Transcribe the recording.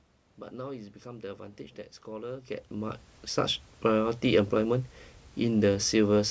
but now it's become about the advantages that scholar get such as priority employment in the civil